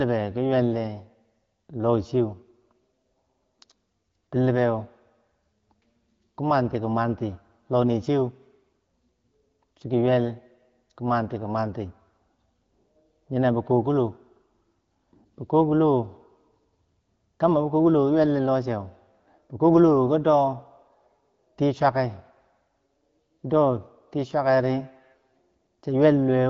bilibe ki yumelde loshiyeu, bilibai, ki munti ki munti, lonicheu, chiki yul ki uwanti, ki muwanti, nyo na bi kokilok, bikokilok kam bo bikokiloko ki yule loh cheu bikokiloko ki do tisuwamake ri cha yuwel luwe